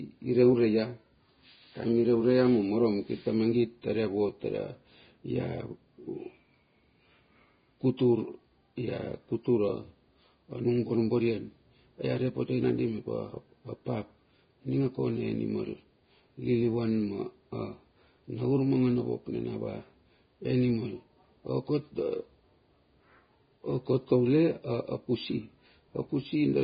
i re ure ia. Taem ire ure ia ma marom kirta mangit tar ia vot tar ia ia kutur. ia kutur anung borborian ai are potei nadi me apap ninga kona animal, lilivan ma urmanga na wok nina wa animal. Okot kaule okot kaule a pusi apusi dala